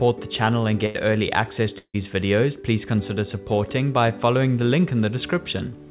the channel and get early access to these videos, please consider supporting by following the link in the description.